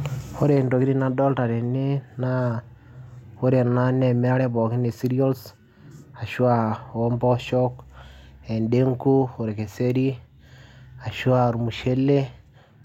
Ore ntokitin nadolta tene naa ore ena naa emirare pookin e cereals ashu aa ompoosho, edengu, orkeseri ashu aa ormushele